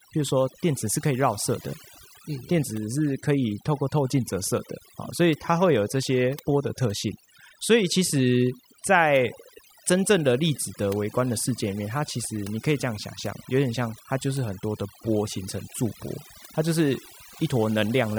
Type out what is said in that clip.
比如说电子是可以绕射的，嗯，电子是可以透过透镜折射的，所以它会有这些波的特性。所以，其实，在真正的粒子的微观的世界面，它其实你可以这样想象，有点像它就是很多的波形成驻波，它就是一坨能量